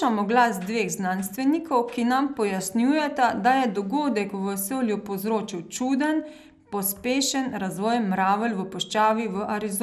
glas dveh znanstvenikov, ki nam pojasnjujeta, da je dogodek v vesolju povzročil čuden, pospešen razvoj mravelj v puščavi v